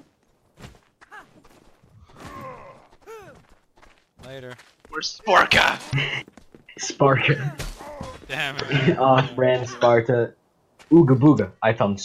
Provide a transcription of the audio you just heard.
Later. Where's Sporka? Sparta. Damn damn it. off brand Sparta. Ooga booga. I found so.